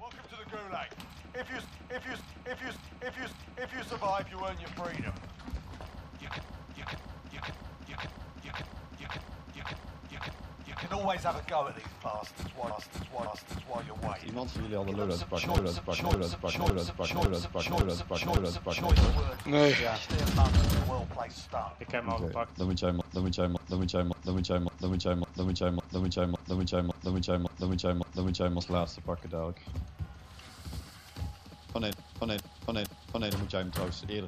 Welcome to the Gulag. If you survive, you earn your freedom. You can always have a go at these bastards while you're waiting. Iemand van jullie al de loadout pakken? Nee. Ja. Ik heb hem al gepakt. Dan moet jij hem als laatste pakken dadelijk. Oh nee, dan moet jij hem trouwens eerder